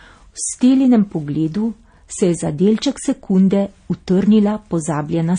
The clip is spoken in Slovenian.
V Stellinem pogledu se je za delček sekunde utrnila pozabljena